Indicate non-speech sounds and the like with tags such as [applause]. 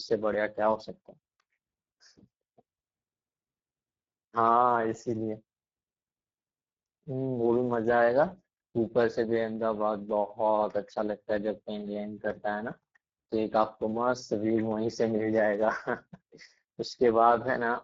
इससे बढ़िया क्या हो सकता है हाँ इसीलिए हम्म वो भी मजा आएगा ऊपर से भी अहमदाबाद बहुत अच्छा लगता है जब प्लेन लैंड करता है ना तो एक आपको मस्त व्यू वहीं से मिल जाएगा [laughs] उसके बाद है ना